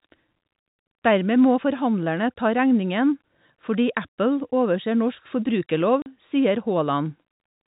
Dermed må forhandlerne ta regningen fordi Apple overser norsk forbrukerlov, sier Haaland.